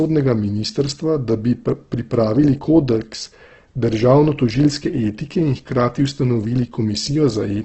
pravosodnega ministrstva, da bi pripravili kodeks državnotožilske etike in hkrati ustanovili komisijo za